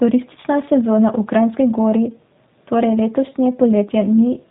Turistična sezona v Kranjski Gori torej letošnje poletje ni